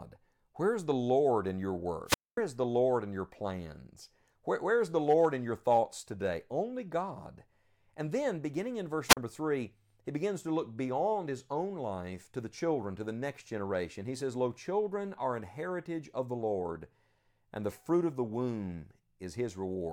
Where is the Lord in your work? is the Lord in your plans? Where, where is the Lord in your thoughts today? Only God. And then, beginning in verse number three, he begins to look beyond his own life to the children, to the next generation. He says, Lo, children are an heritage of the Lord, and the fruit of the womb is his reward.